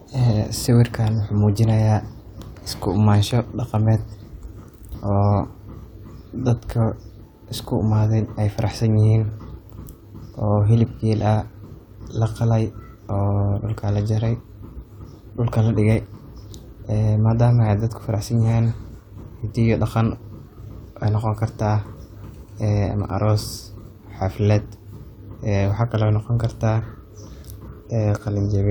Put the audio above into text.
Ehh siwirkan wuxu mujinaya isku imansho daqamed oo dadka isku imaden ayy faraxsan yixin oo xib geel ah laqalay oo dulka ladigay ee madama ayy dadka faraxsan yixin waxay noqon karta ama aross mase xaflad ee waxay kale oo noqon karta ee qalin jawin